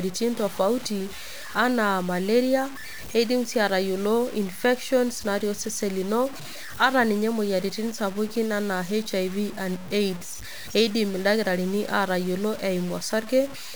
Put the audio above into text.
imoyiaritin oltungani, anaa maleria, nidim sii aatayiolo infections natii osesen lino. ata ninye imoyiaritin sapukin, anaa HIV and AIDS